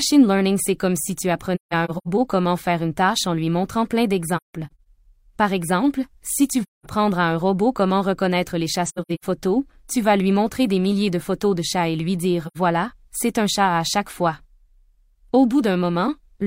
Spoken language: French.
machine learning, c'est comme si tu apprenais à un robot comment faire une tâche en lui montrant plein d'exemples. Par exemple, si tu apprendre à un robot comment reconnaître les chats sur des photos, tu vas lui montrer des milliers de photos de chats et lui dire Voilà, c'est un chat à chaque fois. Au bout d'un moment, le